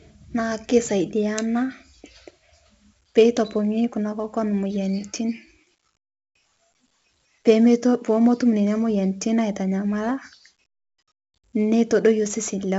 naa keisaidia anaa peitopong'ii kuna kokon moyanitin poomotum nenia moyanitin aitanyamala neitodoyoo seseni